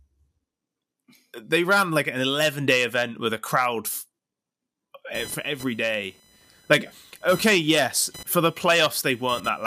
they ran like an 11 day event with a crowd f- every day like, okay, yes, for the playoffs they weren't that